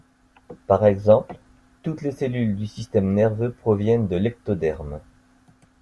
Par exemple, toutes les cellules du système nerveux proviennent de l'ectoderme.